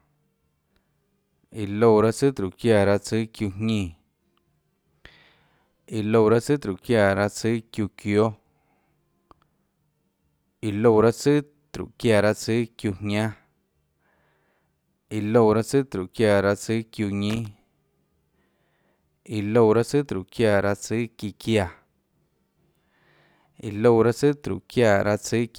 iã loúã raâ tsùà tróhå çiáã tsùâ çiúã jñínã, iã loúã raâ tsùà tróhå çiáã tsùâ çiúã çióâ. iã loúã raâ tsùà tróhå çiáã tsùâ çiúãjñánâ, iã loúã raâ tsùàtróhå çiáã tsùâ ñínâ, iã loúã raâ tsùà tróhå çiáã tsùà çiã çiáã, iã loúã raâ tsùàtróhå çiáã tsùâ